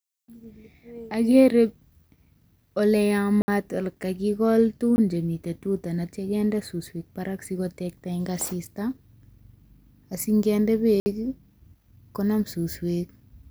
Ogere ole yamat, ole kagikol tugun chemiten tuta ak kityo kinde suswek barak asikotekta en asista asi nginde beek konam suswek